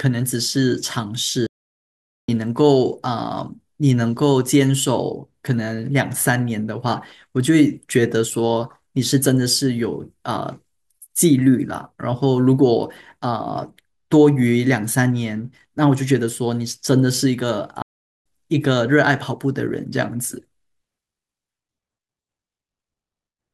可能只是尝试。你能够啊、你能够坚守可能两三年的话，我就会觉得说你是真的是有啊、纪律啦。然后如果啊、多于两三年，那我就觉得说你是真的是一个啊、一个热爱跑步的人这样子。